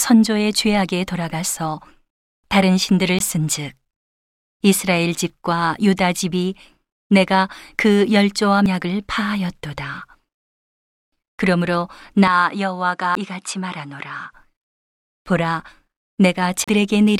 선조의 죄악에 돌아가서 다른 신들을 섬겼은즉 이스라엘 집과 유다 집이 내가 그 열조와 언약을 파하였도다. 그러므로 나 여호와가 이같이 말하노라. 보라 내가 그들에게